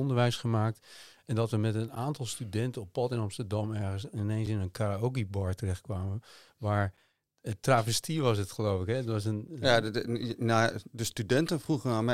onderwijs gemaakt. En dat we met een aantal studenten op pad in Amsterdam ergens ineens in een karaoke bar terechtkwamen. Waar travestie was het, geloof ik. Hè? Het was een, ja, de, de, studenten vroegen aan mij.